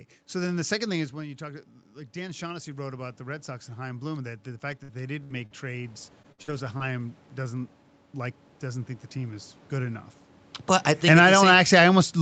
So then the second thing is when you talk, like Dan Shaughnessy wrote about the Red Sox and Chaim Bloom, that the fact that they didn't make trades shows that Chaim doesn't like doesn't think the team is good enough. But I think, and I don't same- actually. I almost